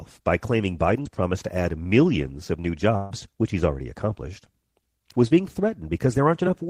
by claiming Biden's promise to add millions of new jobs, which he's already accomplished, was being threatened because there aren't enough